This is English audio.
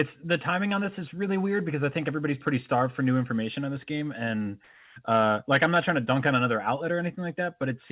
it's the timing on this is really weird because i think everybody's pretty starved for new information on this game and uh like i'm not trying to dunk on another outlet or anything like that but it